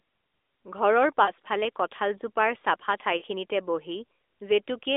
ঘৰৰ পাছফালে কঁঠাল জোপাৰ চাফা ঠাইখিনিতে বহি জেতুকীয়ে